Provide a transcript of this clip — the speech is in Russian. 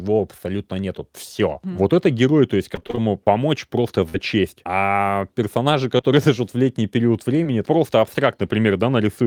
абсолютно нет, вот все. Mm. Вот это герой, то есть которому помочь просто за честь. А персонажи, которые живут в летний период времени, просто абстракт, например, да, нарисую,